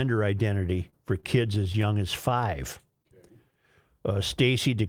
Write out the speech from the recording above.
gender identity for kids as young as five. Uh, Stacy